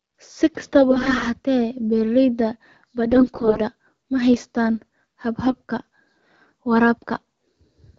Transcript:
Si kastaba ha ahaatee, beeralayda badankoodu ma haystaan ??hababka waraabka.